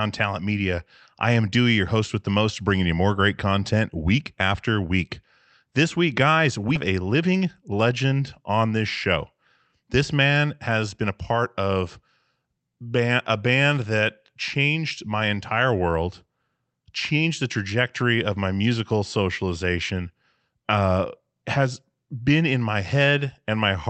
Talent Media. I am Dewey, your host with the most, bringing you more great content week after week. This week, guys, we a living legend on this show. This man has been a part of ban- a band that changed my entire world, changed the trajectory of my musical socialization, uh, has been in my head and my